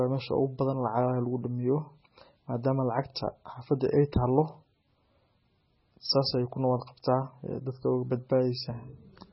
waye meesha badi lacagta lugugubo. Madam lacagta xadafa ey talo sidas ayey ogabadbadeysa.